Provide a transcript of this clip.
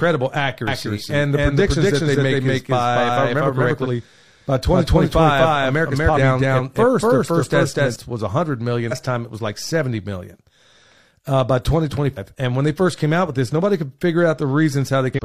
incredible accuracy, and the predictions that they make is by, if I remember correctly, by 2025, America's down. At first, their first estimates was 100 million. Last time it was like 70 million uh, by 2025. And when they first came out with this, nobody could figure out the reasons how they but